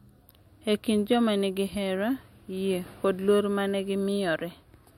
E kind joma nigi hera, yie, kod luor ma ne gimiyore.